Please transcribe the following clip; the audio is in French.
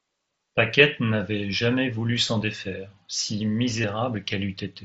Paquette n’avait jamais voulu s’en défaire, si misérable qu’elle eût été.